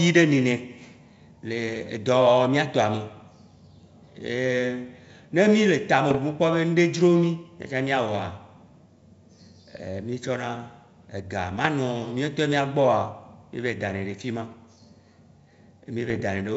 viɖe nɔnɛ le edɔ wɔwɔ miatɔa me. Ne mì le tame bum kpɔ be nuɖe dzro mì miɔtsã miawɔa, mì tsɔna ega manɔ miawo ŋtɔ gbɔ o oa, mì va yi denɛ ɖe fima, mì va yi denɛ